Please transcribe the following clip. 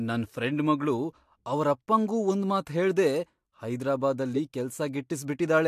ನನ್ ಫ್ರೆಂಡ್ ಮಗ್ಳು ಅವರಪ್ಪಂಗೂ ಒಂದ್ಮಾತ್ ಹೇಳ್ದೆ ಹೈದರಾಬಾದಲ್ಲಿ ಕೆಲ್ಸ ಗಿಟ್ಟಿಸ್ಬಿಟಿದಾಳೆ!